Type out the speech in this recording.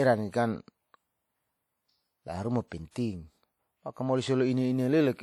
ini kan laha ruma penting fakamole sialo ini nialela ki